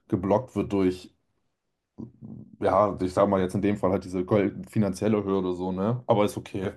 geblockt wird durch, ja, ich sag mal jetzt in dem Fall halt diese gol- finanzielle Hürde so, ne? Aber ist okay.